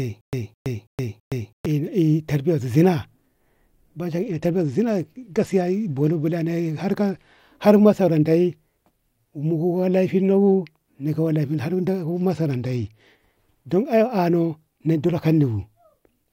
ey tarbiyasu zina bata ey tarbiyasu zina gaskiya yi bono har ka har masarantayi mu uwa lefinno bo na uwaleifi masarantaye don ae ana na dolkanbu